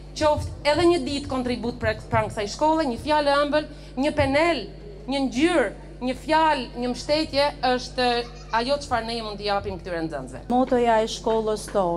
qoftë edhe një ditë kontribut për pra në kësaj shkolle, një fjallë e ëmbël, një penel, një ngjyrë, një fjalë, një mështetje është uh, ajo që farë ne mund të japim këtyre nëzënëzve. Motoja e shkollës tonë,